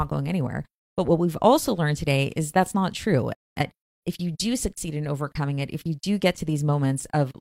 going anywhere. But what we've also learned today is that's not true. that if you do succeed in overcoming it, if you do get to these moments of